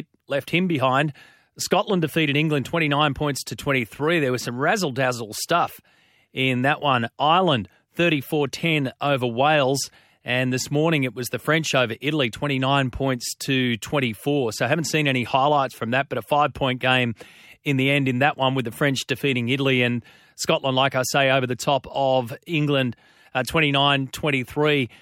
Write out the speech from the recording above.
left him behind, Scotland defeated England 29 points to 23. There was some razzle dazzle stuff in that one. Ireland 34 10 over Wales. And this morning it was the French over Italy, 29 points to 24. So I haven't seen any highlights from that, but a five point game in the end in that one with the French defeating Italy and Scotland, like I say, over the top of England, uh, 29 uh, 23.